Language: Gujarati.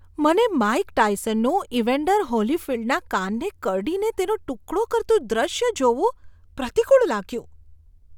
મને માઇક ટાયસનનું ઇવેન્ડર હોલીફિલ્ડના કાનને કરડીને તેનો ટુકડો કરતું દૃશ્ય જોવું પ્રતિકુળ લાગ્યું.